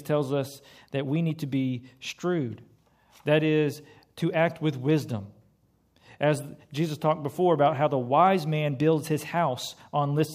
tells us that we need to be shrewd, that is, to act with wisdom. As Jesus talked before about how the wise man builds his house on